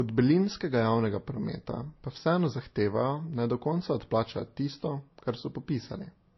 Od berlinskega javnega prometa pa vseeno zahtevajo, naj do konca odplača tisto, kar so podpisali.